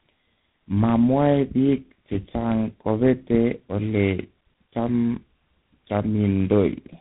Mamwae biik chechang kobete ole chamchamindoi